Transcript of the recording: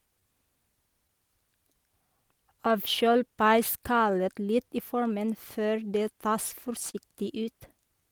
Avkjøl pai-skallet litt i formen før det tas forsiktig ut.